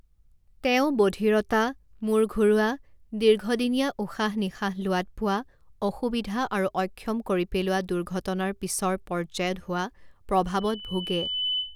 তেওঁ বধিৰতা, মূৰ ঘূৰোৱা, দীৰ্ঘদিনীয়া উশাহ নিশাহ লোৱাত পোৱা অসুবিধা আৰু অক্ষম কৰি পেলোৱা দুৰ্ঘটনাৰ পিছৰ পৰ্যায়ত হোৱা প্ৰভাৱত ভুগে।